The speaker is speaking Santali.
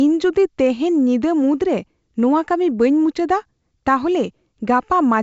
ᱤᱧ ᱡᱩᱫᱤ ᱛᱮᱦᱮᱧ ᱧᱤᱫᱟᱹ ᱢᱩᱫᱨᱮ ᱱᱚᱣᱟ ᱠᱟᱹᱢᱤ ᱵᱟᱹᱧ ᱢᱩᱪᱟᱹᱫᱼᱟ, ᱛᱟᱦᱚᱞᱮ ᱜᱟᱯᱟ